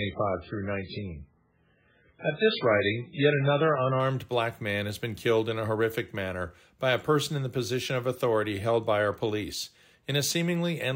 25 through 19. At this writing, yet another unarmed black man has been killed in a horrific manner by a person in the position of authority held by our police, in a seemingly